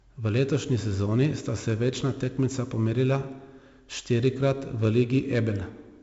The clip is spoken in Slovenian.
V letošnji sezoni sta se večna tekmeca pomerila štirikrat v Ligi Ebel.